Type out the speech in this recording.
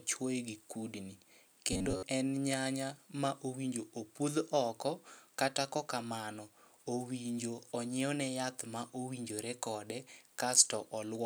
ochwoye gi kudni, kendo en nyanya ma owinjo opudh oko. Kata kokamano, owinjo onyiewne yath ma owinjore kode kasto olwoke